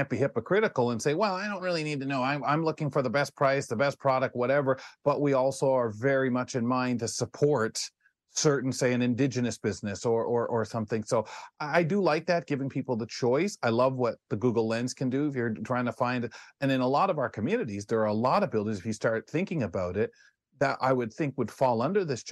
be hypocritical and say, well, I don't really need to know. I'm, I'm looking for the best price, the best product, whatever. But we also are very much in mind to support certain, say, an indigenous business or or or something. So I do like that, giving people the choice. I love what the Google Lens can do if you're trying to find. And in a lot of our communities, there are a lot of buildings. If you start thinking about it, that I would think would fall under this,